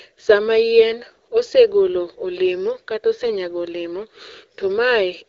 sama yien osegolo olemo kata osenyago olemo, to ma e,